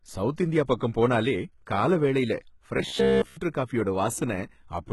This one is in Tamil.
சவுத் இந்தியா பக்கம் போனலே கால வேளையில ஃபிரெஷான ஃபில்டர் காபியோட வாசன